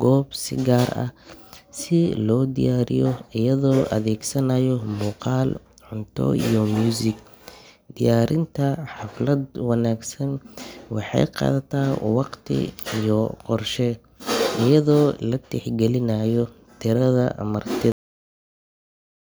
goob si gaar ah loo diyaariyay iyadoo la adeegsanayo muuqaal, cunto iyo muusig. Diyaarinta xaflad wanaagsan waxay qaadataa waqti iyo qorshe, iyadoo la tixgelinayo tirada martida,